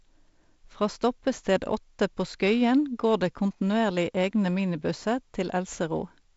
Fra stoppested 8 på Skøyen går det kontinuerlig egne minibusser til Elsero.